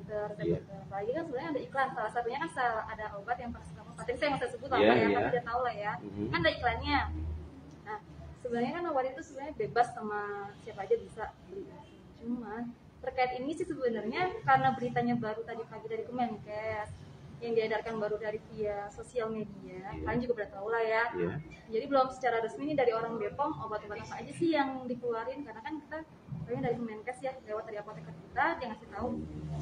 dokter yeah. Dokter. apalagi kan sebenarnya ada iklan salah satunya kan ada obat yang pasti kamu tapi saya nggak saya sebut yeah, apa iya, ya yeah. dia tahu lah ya mm -hmm. kan ada iklannya nah sebenarnya kan obat itu sebenarnya bebas sama siapa aja bisa beli cuman terkait ini sih sebenarnya karena beritanya baru tadi pagi dari Kemenkes yang diedarkan baru dari via sosial media. Yeah. Kalian juga pernah tahu lah ya. Yeah. Jadi belum secara resmi nih dari orang Bepom obat-obat apa aja sih yang dikeluarin karena kan kita kayaknya dari Kemenkes ya lewat dari apoteker kita dia ngasih tahu